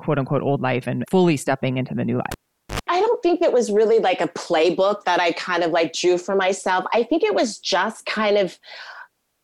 quote unquote old life and fully stepping into the new life? I don't think it was really like a playbook that I kind of like drew for myself. I think it was just kind of